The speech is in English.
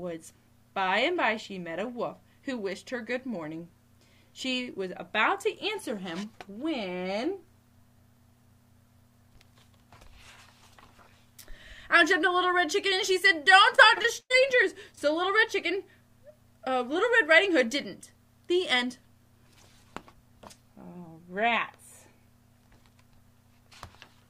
woods. By and by she met a wolf who wished her good morning. She was about to answer him when. Out jumped a little red chicken and she said, Don't talk to strangers! So Little Red Chicken uh, Little Red Riding Hood didn't. The end. Oh, rats.